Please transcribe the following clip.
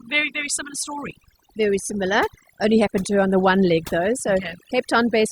very, very similar story. Very similar. Only happened to her on the one leg, though. So, okay. Cape Town based